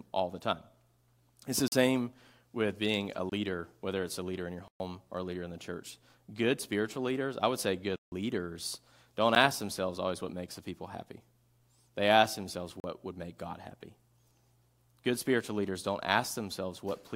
all the time. It's the same with being a leader, whether it's a leader in your home or a leader in the church. Good spiritual leaders, I would say good leaders, don't ask themselves always what makes the people happy. They ask themselves what would make God happy. Good spiritual leaders don't ask themselves what